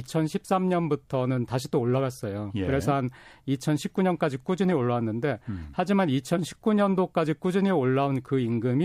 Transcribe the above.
2013년부터는 다시 또 올라갔어요. 예. 그래서 한 2019년까지 꾸준히 올라왔는데 음. 하지만 2019년도까지 꾸준히 올라온 그 임금이